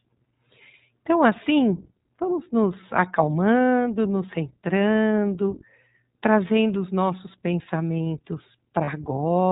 Então, assim, vamos nos acalmando, nos centrando, trazendo os nossos pensamentos para agora,